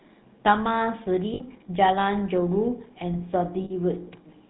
Taman Sireh Jalan Jeruju and Sturdee Road